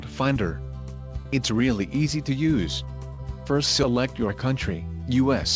Finder. It's really easy to use. First select your country, US,